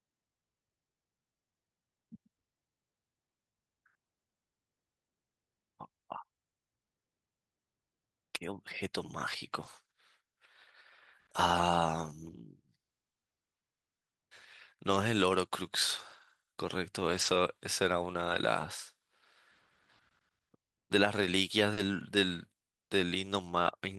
¿Qué objeto mágico? Ah, mm, no es el Crux correcto, eso, esa era una de las de las reliquias del, del, del innoma-